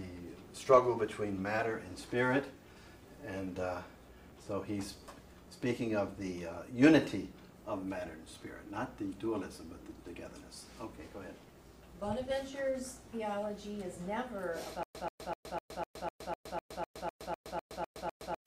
struggle between matter and spirit, and uh, so he's speaking of the uh, unity of matter and spirit, not the dualism, but the togetherness. Okay, go ahead. Bonaventure's theology is never about